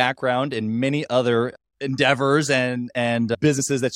background in many other endeavors and and businesses that